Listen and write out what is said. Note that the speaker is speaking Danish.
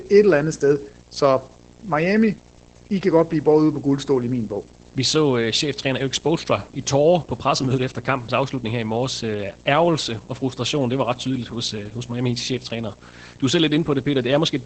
et eller andet sted, så Miami, I kan godt blive båret ud på guldstol i min bog. Vi så øh, cheftræner Erik Spolstra i tårer på pressemødet efter kampens afslutning her i morges. Øh, ærgelse og frustration, det var ret tydeligt hos, øh, hos Miami Heat's cheftræner. Du er selv lidt inde på det, Peter. Det er måske et